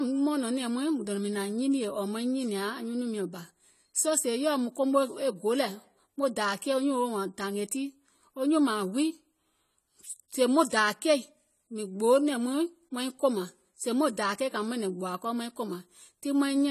mɔ̀ɔ̀nɔ̀ŋ nɛ̀ɛ̀ŋ muìŋ dònȧŋ miìŋ nȧŋ nyinìè ɔ̀ɔ̀ maiŋ nyìnìȧŋ nyunɔ̀ŋ miɔ̀ŋ bȧ, soo sèè yèɔ komo e go lɛ̀, wo dȧȧ keì nyùùŋ woò wȧȧŋ dȧngè tii, wo nyùùŋ mȧȧŋ wii,